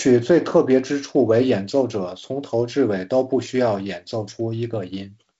曲最特别之处为演奏者从头至尾都不需要演奏出一个音。